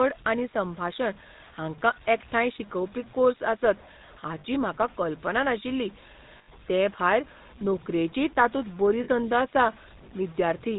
आनी संभाशण हांकां एकठांय शिकवपी कोर्स आसत हाची म्हाका कल्पना नाशिल्ली, तेभायर नोकरेचीय तातूंत बरी संद आसा. विद्यार्थी